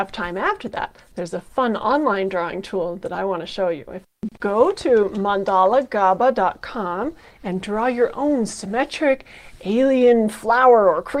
have time after that, there's a fun online drawing tool that I want to show you. If go to mandalagaba.com and draw your own symmetric alien flower or